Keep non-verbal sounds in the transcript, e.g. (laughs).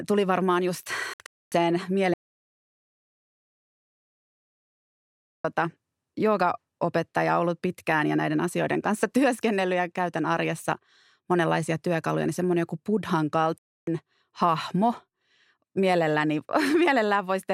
tuli varmaan just tämmöiseen mielen tota opettaja ollut pitkään ja näiden asioiden kanssa työskennellyt ja käytän arjessa monenlaisia työkaluja, niin semmoinen joku budhan kaltainen hahmo mielelläni, (laughs) mielellään voisi